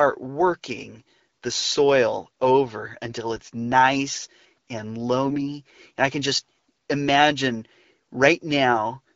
working the soil over until it's nice and loamy. And I can just imagine right now